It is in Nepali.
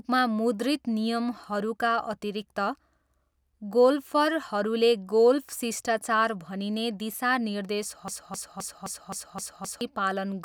रूपमा मुद्रित नियमहरूका अतिरिक्त, गोल्फरहरूले गोल्फ शिष्टाचार भनिने दिशानिर्देशहरूको पालन